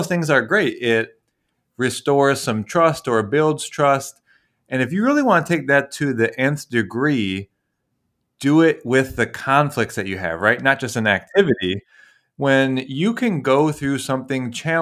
things are great. It restores some trust or builds trust. And if you really want to take that to the nth degree, do it with the conflicts that you have, right? Not just an activity. When you can go through something